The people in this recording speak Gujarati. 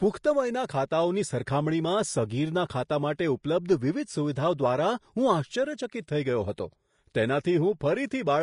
પુખ્ત વયના ખાતાઓની સરખામણીમાં સગીરના ખાતા માટે ઉપલબ્ધ વિવિધ સુવિધાઓ દ્વારા હું આશ્ચર્યચકિત થઈ ગયો હતો. તેનાથી હું ફરીથી બાળક